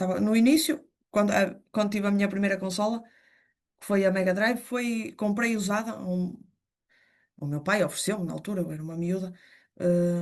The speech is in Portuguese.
gastava. No início, quando, ah, quando tive a minha primeira consola, que foi a Mega Drive, foi, comprei usada, um o meu pai ofereceu-me na altura, eu era uma miúda, eh,